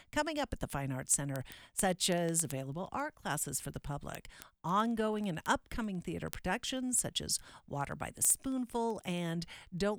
coming up at the Fine Arts Center, such as available art classes for the public, ongoing and upcoming theater productions such as Water by the Spoonful and Don't